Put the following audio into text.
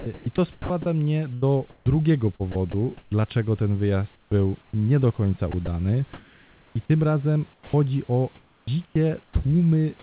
I to sprowadza mnie do drugiego powodu, dlaczego ten wyjazd był nie do końca udany. I tym razem chodzi o dzikie tłumy